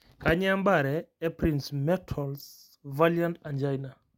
kanyioo embaare e Prinzmetal's variant angina?